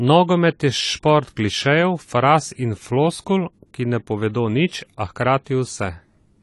Nogomet je šport klišejev, fraz in floskul, ki ne povedo nič, a hkrati vse.